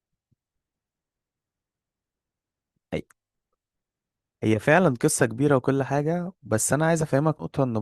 هي هي فعلا قصة كبيرة وكل حاجة بس انا عايز افهمك نقطة ان